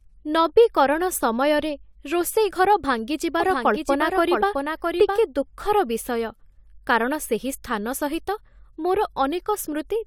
ନବୀକରଣ ସମୟରେ ରୋଷେଇ ଘର ଭାଙ୍ଗିଯିବାର କଳ୍ପନା କରିବା ଟିକେ ଦୁଃଖର ବିଷୟ, କାରଣ ସେହି ସ୍ଥାନ ସହିତ ମୋର ଅନେକ ସ୍ମୃତି